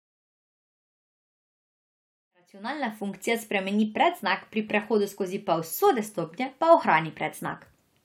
Pri prehodu skozi pol lihe stopnje racionalna funkcija spremeni predznak, pri prehodu skozi pol sode stopnje pa ohrani predznak.